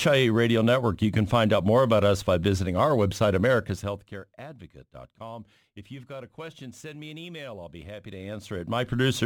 HIA Radio Network, you can find out more about us by visiting our website, americashealthcareadvocate.com. If you've got a question, send me an email. I'll be happy to answer it. My producer,